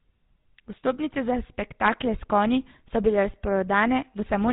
Vstopnice za spektakle s konji so bile razprodane v samo